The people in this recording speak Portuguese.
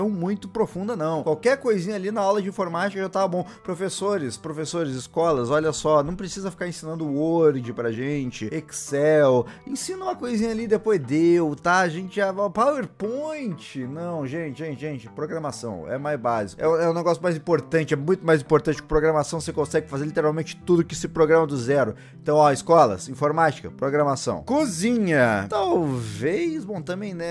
muito profunda, não. Qualquer coisinha ali na aula de informática já tava bom Professores, professores, escolas, olha só, não precisa ficar ensinando Word pra gente, Excel, ensina uma coisinha ali, depois deu, tá? A gente já. PowerPoint! Não, gente, gente, gente, programação é mais básico. É, é o negócio mais importante, é muito mais importante que programação você consegue fazer literalmente tudo que se programa do zero. Então, ó, escolas, informática, programação. Cozinha! Talvez, bom, também, né?